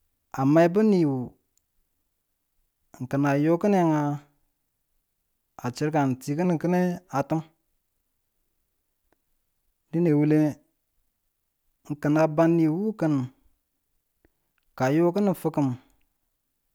a maibu niwu ki na yokina a chirkan ti kinine a tim, dine wule kina banni wu ki, kayo kini fukim